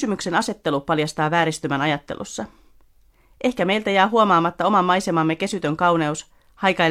kysymyksen asettelu paljastaa vääristymän ajattelussa – Ehkä meiltä jää huomaamatta oman maisemamme kesytön kauneus haikaillessamme